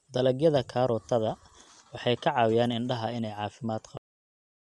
Dalagyada karootada waxay ka caawiyaan indhaha inay caafimaad